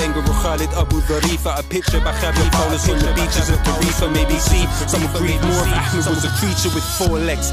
or Khalid Abu Dharifa. A picture by Javier Bauluz on the beaches of Tarifa made me see some would grieve more if Ahmed was a creature with four legs.